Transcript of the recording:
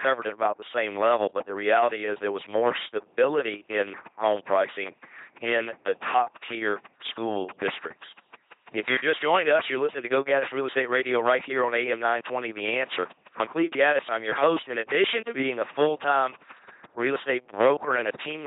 recovered at about the same level, but the reality is there was more stability in home pricing in the top tier school districts. If you're just joined us, you're listening to Go Gaddis Real Estate Radio right here on AM 920 The Answer. I'm Cleve Gaddis. I'm your host. In addition to being a full time real estate broker and a team